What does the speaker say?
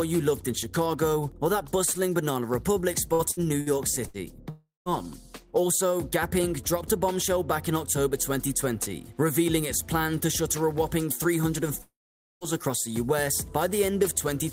you loved in Chicago or that bustling Banana Republic spot in New York City. gone. Also, Gap Inc. dropped a bombshell back in October 2020, revealing its plan to shutter a whopping 350 across the US by the end of